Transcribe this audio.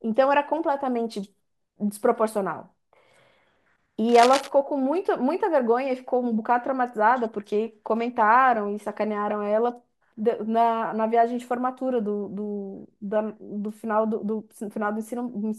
Então era completamente desproporcional. E ela ficou com muito muita vergonha e ficou um bocado traumatizada porque comentaram e sacanearam ela da- na, na viagem de formatura do, do, da- do final do, do final do ensino, do